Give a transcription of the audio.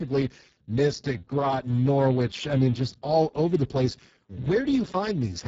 Mystic, Groton, Norwich. I mean, just all over the place. Yeah. Where do you find these